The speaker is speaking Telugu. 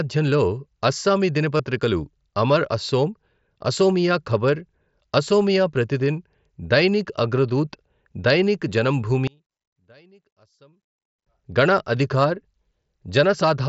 అస్సామీ దినపత్రికలు అమర్ అసోం, అసోమియా ఖబర్, అసోమియా ప్రతిదిన్, దైనిక్ అగ్రదూత్, దైనిక్ జనంభూమి, దైనిక్ అసమ్, గణ అధికార్, జనసాధారణ,